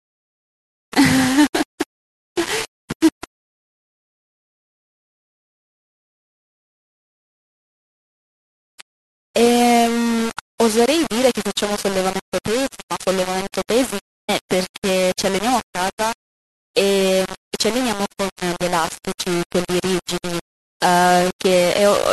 Sì. Ehm, oserei dire che facciamo sollevamento pesi, ma sollevamento pesi è perché ci alleniamo a casa e, e ci alleniamo con gli elastici, quelli rigidi, eh, che e ho,